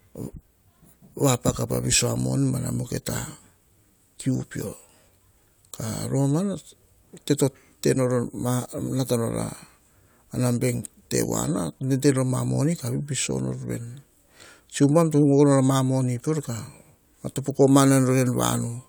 Va paka pa viso a moni mama na mukai ta kiu pio ka romana o teto nata nor a bank tevoa na. De nor a moni a viviso nor veni tsi ubam to gono nor a tsi moni peor ka motopo koma enor vamu o